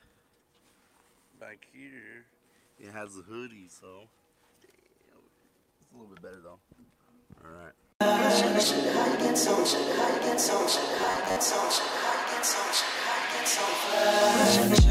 back here it has a hoodie, so it's a little bit better though. All right. Should, should I get some? Should I get some? Should I get some? Should I get some? so fly? Sugar, sugar,